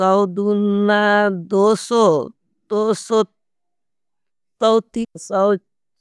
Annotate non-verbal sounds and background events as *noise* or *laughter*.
सवदुन, दो सो, *unintelligible*